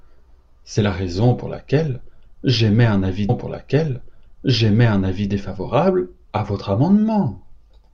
C’est la raison pour laquelle j’émets un avis défavorable à votre amendement.